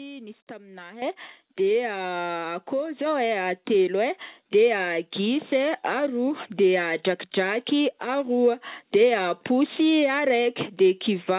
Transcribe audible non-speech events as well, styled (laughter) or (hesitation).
(hesitation) nisy tamina ai, de (hesitation) akôho zao ai telo ai de gisa ai aroa de a drakidraky aroa de a posy araiky de kivà